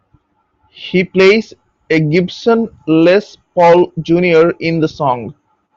He plays a Gibson Les Paul Junior in the song.